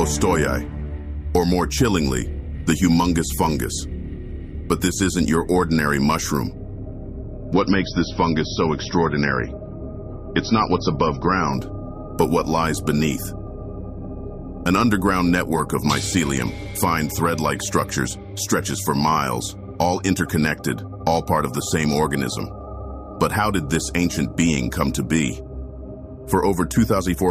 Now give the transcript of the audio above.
ostoyae, or more chillingly, the humongous fungus. But this isn't your ordinary mushroom. What makes this fungus so extraordinary? It's not what's above ground, but what lies beneath. An underground network of mycelium, fine thread-like structures, stretches for miles, all interconnected, all part of the same organism. But how did this ancient being come to be? For over 2,400